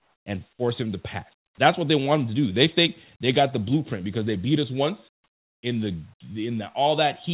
and force him to pass. That's what they want him to do. They think they got the blueprint because they beat us once in the in the all that